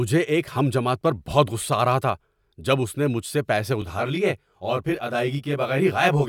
مجھے ایک ہم جماعت پر بہت غصہ آ رہا تھا جب اس نے مجھ سے پیسے ادھار لیے اور پھر ادائیگی کیے بغیر ہی غائب ہو